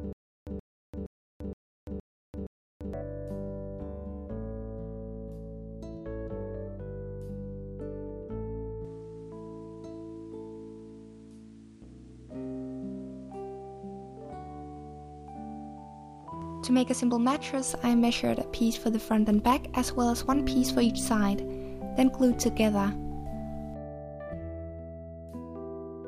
To make a simple mattress, I measured a piece for the front and back as well as one piece for each side, then glued together.